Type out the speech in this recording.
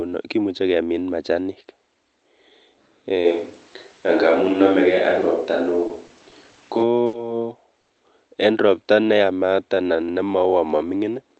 kimuche kemin majanik eeh ngamun nomegee ak ropta neo, koo en ropta neyamat anan nemo oo amoming'in ii